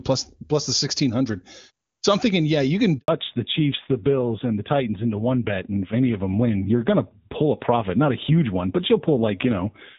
Plus plus the sixteen hundred. So I'm thinking, yeah, you can Dutch the Chiefs, the Bills, and the Titans into one bet, and if any of them win, you're gonna pull a profit. Not a huge one, but you'll pull like you know,